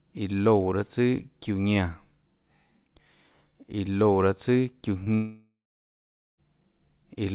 iã loúã raâ tsùà çiúã ñánã, iã loúã raâ tsùà çiúãjñínã, iã